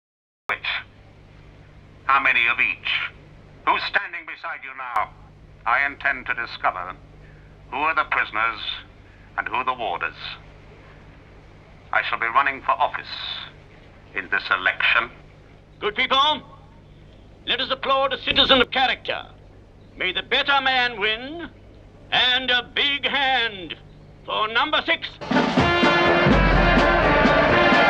which? How many of each? Who's standing beside you now? I intend to discover who are the prisoners and who the warders. I shall be running for office in this election. Good people, let us applaud a citizen of character. May the better man win, and a big hand for number six.